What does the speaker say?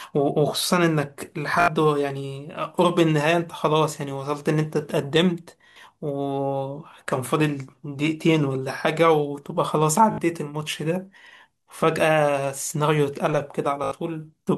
و- وخصوصا انك لحد يعني قرب النهاية انت خلاص يعني وصلت ان انت اتقدمت وكان فاضل دقيقتين ولا حاجة وتبقى خلاص عديت الماتش ده وفجأة السيناريو اتقلب كده على طول